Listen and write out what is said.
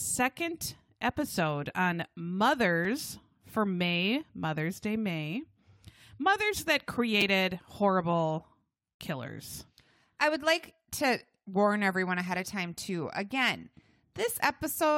second episode on mothers for May, Mother's Day, May. Mothers that created horrible killers. I would like to warn everyone ahead of time, too. Again, this episode